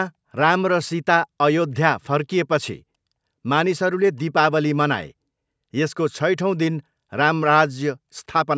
राम र सीता अयोद्धा फर्किएपछि मानिसहरूले दीपावली मनाए। यसको छैठौँ दिन रामराज्य स्थापना